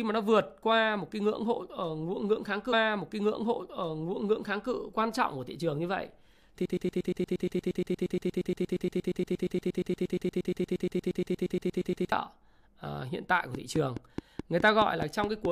mà nó vượt qua một cái ngưỡng hộ ờ, ngưỡng ngưỡng kháng cự quan trọng của thị trường như vậy thì trợ uh, hiện tại của thị trường người ta gọi là trong cái cuốn